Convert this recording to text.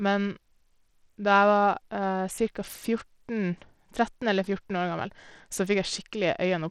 Men da jeg var cirka fjorten, tretten eller fjorten år gammel, så fikk jeg skikkelig øynene